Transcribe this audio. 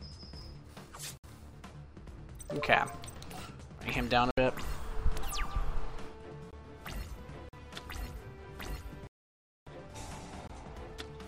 Okay. Bring him down a bit.